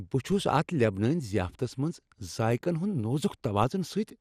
بہٕ چھ اتھ لبنٲنۍ ضیافتس منٛز ذائقن ہنٛد نازک توازن سۭتۍ